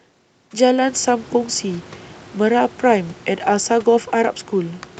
Jalan SAM Kongsi Mera Prime and Alsagoff Arab School